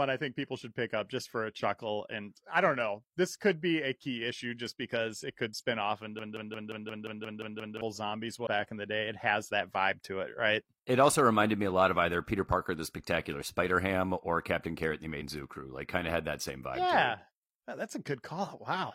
I think people should pick up just for a chuckle. And I don't know, this could be a key issue just because it could spin off into Marvel Zombies back in the day. It has that vibe to it, right? It also reminded me a lot of either Peter Parker the Spectacular Spider Ham or Captain Carrot and the Amazing Zoo Crew. Like, kind of had that same vibe. Yeah, oh, that's a good call. Wow,